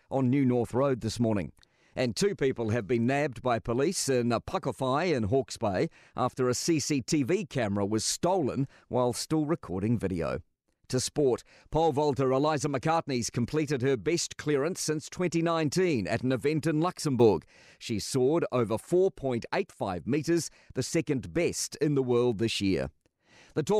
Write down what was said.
on New North Road this morning. And two people have been nabbed by police in a Pakowhai in Hawke's Bay after a CCTV camera was stolen while still recording video. To sport, pole vaulter Eliza McCartney's completed her best clearance since 2019 at an event in Luxembourg. She soared over 4.85 metres, the second best in the world this year. The Tall